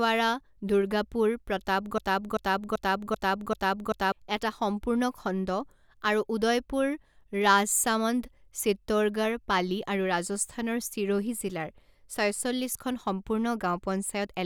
দুৰ্গাপূৰ প্ৰতাপগড়ত এটা সম্পূৰ্ণ খণ্ড আৰু উদয়পুৰ ৰাজছামণ্ড চিত্তোৰগড় পালি আৰু ৰাজস্থানৰ চিৰোহী জিলাৰ ছয়চল্লিছখন সম্পূৰ্ণ গাঁও পঞ্চায়ত